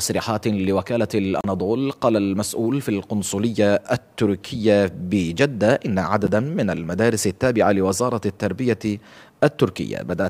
تصريحات لوكالة الأناضول قال المسؤول في القنصلية التركية بجدة إن عددا من المدارس التابعة لوزارة التربية التركية بدأت